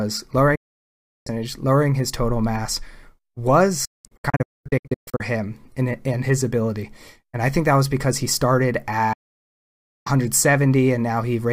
was lowering percentage, lowering his total mass was kind of predictive for him and, and his ability. And I think that was because he started at 170 and now he